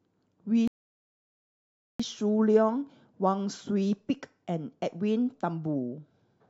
Wee Shoo Leong Wang Sui Pick and Edwin Thumboo